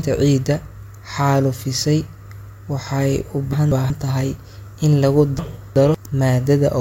ciidda xaalufisay waxay u baahan tahay in lagu daro maadada